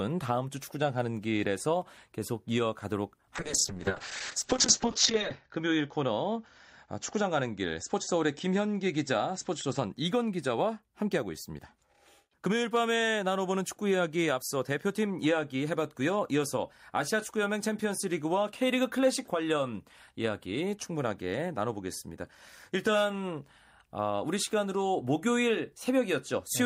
다음 주 축구장 가는 길에서 계속 이어가도록 하겠습니다. 스포츠 스포츠의 금요일 코너 아, 축구장 가는 길 스포츠 서울의 김현기 기자, 스포츠조선 이건 기자와 함께하고 있습니다. 금요일 밤에 나눠보는 축구 이야기 앞서 대표팀 이야기 해봤고요. 이어서 아시아 축구연맹 챔피언스리그와 K리그 클래식 관련 이야기 충분하게 나눠보겠습니다. 일단 어, 우리 시간으로 목요일 새벽이었죠.